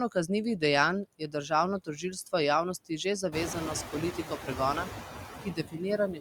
kaznivih dejanj je državno tožilstvo javnosti že zavezano s politiko pregona, ki definira njegove